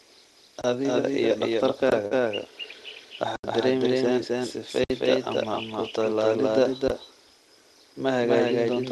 Adiga iyo takhtarkaaga waxaad dareemeysaan sifeynta ama ku-tallaalidda ma hagaajin doonto